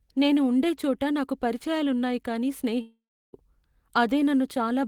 నేను ఉండే చోట నాకు పరిచయాలున్నాయి కానీ స్నేహితులు అదే నన్ను చాలా